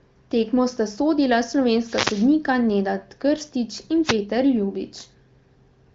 Tekmo sta sodila slovenska sodnika Nenad Krstić in Peter Ljubič.